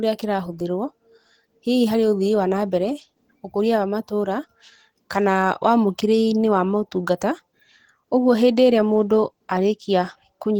ũrĩa kĩrahũthĩrwo hihi harĩ ũthii wa na mbere, ũkũria wa matũũra kana wamũkĩria-inĩ wa motungata, ũguo hĩndĩ ĩrĩa mũndũ arĩkia